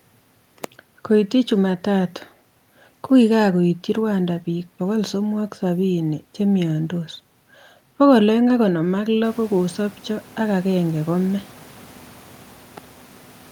Koityi Jumatatu, Kokikakoityi Rwanda bik 370 che miandos, 256 kokosopcho ak agenge kome.